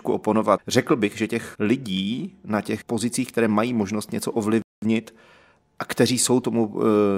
oponovat. Řekl bych, že těch lidí na těch pozicích, které mají možnost něco ovlivnit, a kteří jsou tomu eh,